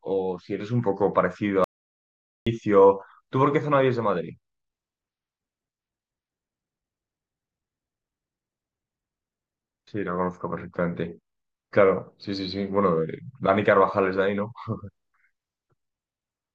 o si eres un poco parecido vicio. ¿Tú por qué zona eres de Madrid? Sí, lo conozco perfectamente. Claro, sí, sí, sí. Bueno, eh, Dani Carvajal es de ahí, ¿no?